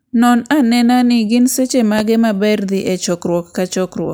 Non ane ni gin seche mage maber dhi e chokruok ka chokruok.